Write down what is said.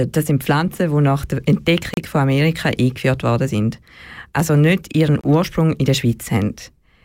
das sind Pflanzen, die nach der Entdeckung von Amerika eingeführt worden sind. Also nicht ihren Ursprung in der Schweiz haben.